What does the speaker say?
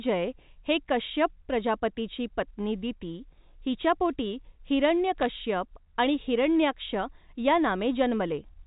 हे कश्यप प्रजापतीची पत्नी दिती, हिच्यापोटी हिरण्यकश्यप आणि हिरण्याक्ष या नामे जन्मले.